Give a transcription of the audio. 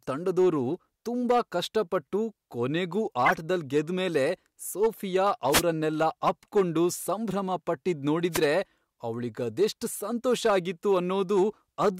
ತಂಡದೋರು ತುಂಬಾ ಕಷ್ಟಪಟ್ಟು ಕೊನೆಗೂ ಆಟ್ದಲ್ ಗೆದ್ಮೇಲೆ ಸೋಫಿಯಾ ಅವ್ರನ್ನೆಲ್ಲ ಅಪ್ಕೊಂಡು ಸಂಭ್ರಮ ಪಟ್ಟಿದ್ ನೋಡಿದ್ರೆ ಅವ್ಳಿಗದೆಷ್ಟ್ ಸಂತೋಷ ಆಗಿತ್ತು ಅನ್ನೋದು